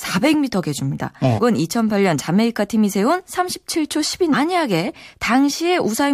400m 계주입니다. 어. 기록은 2008년 자메이카 팀이 세운 37초 10인데요. 만약에 당시에 우사인